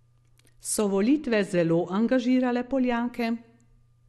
So volitve zelo angažirale Poljake?